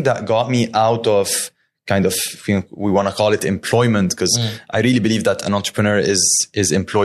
that got me out of kind of, you know, we want to call it employment because mm. I really believe that an entrepreneur is, is employed